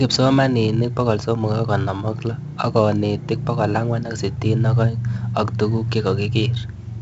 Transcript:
kipsomanik 3 5 6 ak kanetik 4 6 2 ak tuguk che kakiker